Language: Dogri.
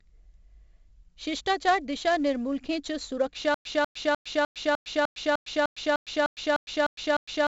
शिश्टाचार दिशा निर्मुल्खें च सुरक्षा,